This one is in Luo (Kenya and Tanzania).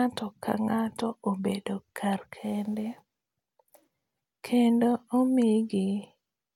ngáto ka ngáto obedo kar kende, kendo omi gi